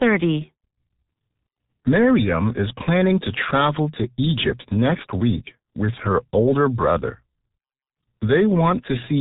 30. Miriam is planning to travel to Egypt next week with her older brother. They want to see